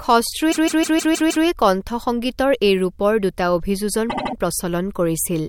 খশ্ৰুৱে কণ্ঠ সংগীতৰ এই ৰূপৰ দুটা অভিযোজন প্ৰচলন কৰিছিল।